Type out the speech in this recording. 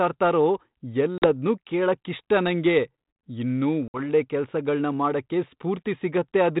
ಮಾತಾಡ್ತಾರೋ ಎಲ್ಲದ್ನೂ ಕೇಳಕ್ಕಿಷ್ಟ ನಂಗೆ. ಇನ್ನೂ ಒಳ್ಳೆ ಕೆಲ್ಸಗಳ್ನ ಮಾಡಕ್ಕೆ ಸ್ಫೂರ್ತಿ ಸಿಗತ್ತೆ